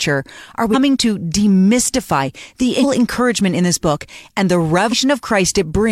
are we coming to demystify the encouragement in this book and the revelation of Christ it